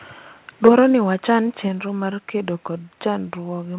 dwaro ni wachan chenro mar kedo kod chandruoge